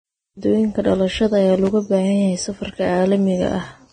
Shahaadooyinka dhalashada ayaa looga baahan yahay safarka caalamiga ah.